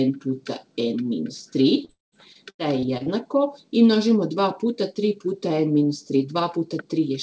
n puta n minus 3 da je jednako i množimo 2 puta 3 puta n minus 3. 2 puta 3 je